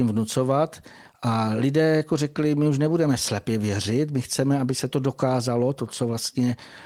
jim vnucovat a lidé jako řekli, my už nebudeme slepě věřit, my chceme, aby se to dokázalo, to, co vlastně